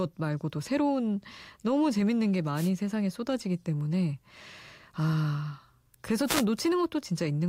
말고도 새로운 너무 재밌는 게 많이 세상에 쏟아지기 때문에 아 그래서 좀 놓치는 것도 진짜 있는